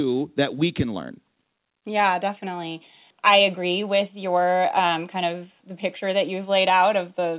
knew that we can learn. Yeah, definitely. I agree with your um, kind of the picture that you've laid out of the